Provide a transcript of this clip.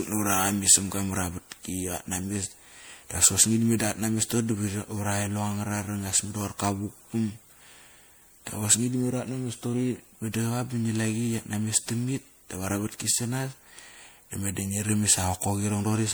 navar aqa ma isamga mara vatki qatna mes. Das osni meda qatnames toqori da var aa elo anga rarang as me da qoir ka vukpam. Da osni da memar iqatna mes toqori meda qa ba ngi laqi qatnames tamit dap ara vatki sanas dame da ngi rami sa aqokkoqirong doqori